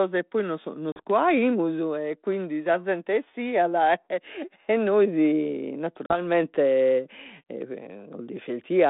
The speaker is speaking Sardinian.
e poi nos nos cuaimus e quindi sa zente 'essiat e nois naturalmente nos divertiamus